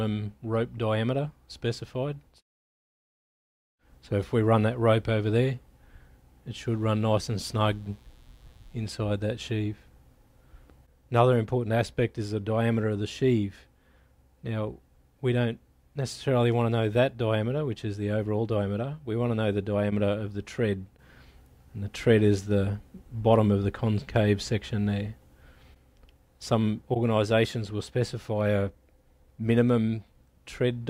rope diameter specified. So if we run that rope over there, it should run nice and snug inside that sheave. Another important aspect is the diameter of the sheave. Now, we don't necessarily want to know that diameter, which is the overall diameter. We want to know the diameter of the tread. And the tread is the bottom of the concave section there some organisations will specify a minimum tread